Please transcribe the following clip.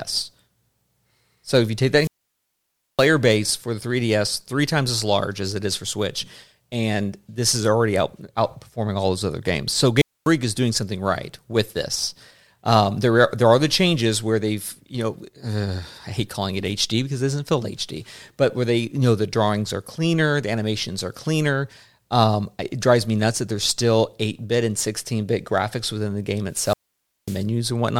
So if you take that base for the 3DS three times as large as it is for Switch, and this is already out outperforming all those other games. So Freak is doing something right with this. Um, there are there are the changes where they've you know uh, I hate calling it HD because it isn't full HD, but where they you know the drawings are cleaner, the animations are cleaner, um, it drives me nuts that there's still 8-bit and 16-bit graphics within the game menus and whatnot.